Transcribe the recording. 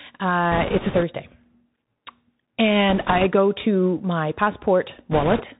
Uh, it's a Thursday, and I go to my passport wallet,